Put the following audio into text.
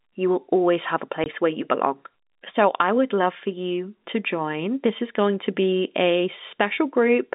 You will always have a place where you belong. So I would love for you to join. This is going to be a special group.